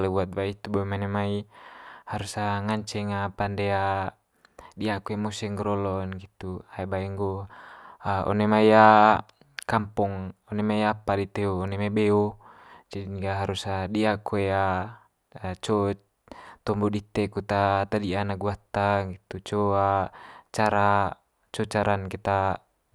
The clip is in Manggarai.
kole wuat wa'i hitu bo mai one mai harus nganceng pande dia koe mose ngger olo'n nggitu ai bae nggo one mai kampong one mai apa dite ho one mai beo jadi'n gah harus dia koe co tombo dite kut ata dia'n agu ata nggitu co cara co cara'n keta